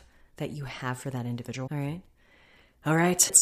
that you have for that individual. All right. All right. minutes